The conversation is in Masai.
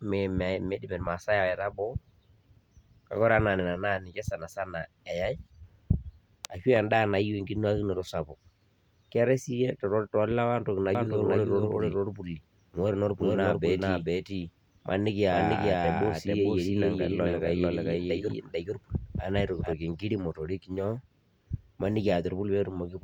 midim irmaasai aita boo, kake ore enaa nena na ninche sanasana eyai, ashu endaa nayieu enkinuakinoto sapuk. Keetae si tolewa entoki naijo ore torpuli, amu ore norpul naa boo etii. Imaniki aah teboo si eyieri ilo likae eyierieki daikin, anaa aitokitokie nkiri motorik nyoo, maniki ah torpul petumoki